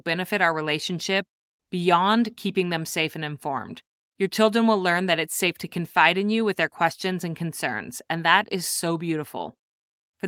benefit our relationship beyond keeping them safe and informed. Your children will learn that it's safe to confide in you with their questions and concerns, and that is so beautiful. For